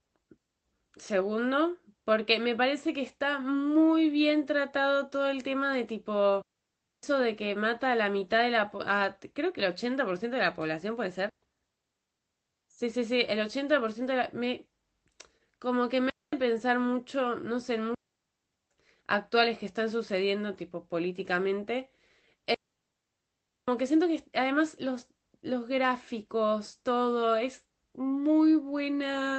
Segundo, porque me parece que está muy bien tratado todo el tema de tipo, eso de que mata a la mitad de la, a- creo que el 80% de la población puede ser. Sí, sí, sí, el 80% de la, me, como que me pensar mucho, no sé, en actuales que están sucediendo, tipo políticamente, como que siento que además los, los gráficos, todo es muy buena